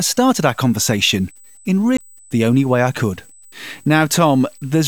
started our conversation in really the only way I could. Now, Tom, there's